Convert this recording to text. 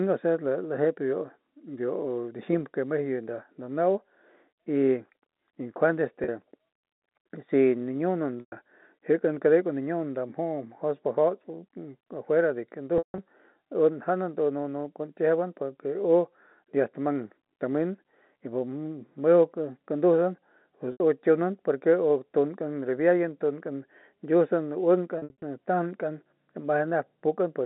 osea lalejep biu dijimp ke mejuye nda nau y njuande este si nañuunan nda jikan kadeukan si nañiunan nda mjuu mjau spajauts afuera de kandusan u njanat u nu nu nakiejeyban porque u riat mang tamen bu meju kandusan u kiunant porque u tunkan ribiayan tunkan ñkiusan uinkan tajankan meje nep pukan